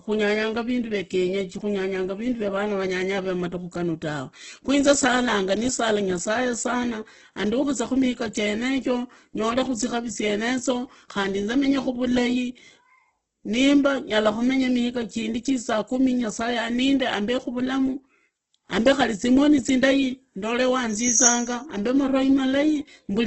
kunyanya vindu vya kienyeji, kunyanya vindu vya vana va madiku ganu vanyanyanga tawe khu inze salanga za nyasaye ni sala nyasaye sana andukizee miga jenejo nyolekha zikari zyenezo, khandi inzi menyekhu vulai, niva ninzaa kumenya miga zindu zizaa kumi nyasaye aninde ambekhu vulamu ambekhu zimoni, zilai ndole wanzizanga, ambekhu maroi malai